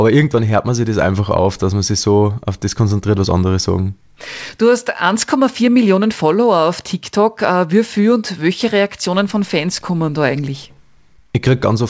Aber irgendwann hört man sich das einfach auf, dass man sich so auf das konzentriert, was andere sagen. Du hast 1,4 Millionen Follower auf TikTok. Äh, Wofür und welche Reaktionen von Fans kommen da eigentlich? Ich kriege ganz